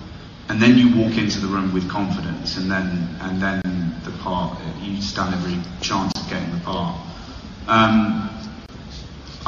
and then you walk into the room with confidence, and then and then the part you stand every chance of getting the part. Um,